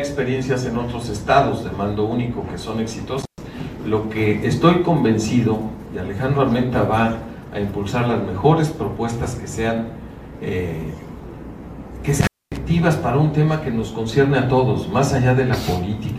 experiencias en otros estados de mando único que son exitosas. Lo que estoy convencido, y Alejandro Armenta va a impulsar las mejores propuestas que sean, eh, que sean efectivas para un tema que nos concierne a todos, más allá de la política